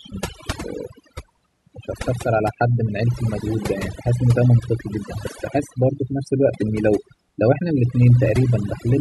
مش مش هستخسر على حد من عيلتي المجهود ده يعني فحاسس ان ده منطقي جدا بس حاسس برضو في نفس الوقت ان لو لو احنا الاتنين تقريبا دخلنا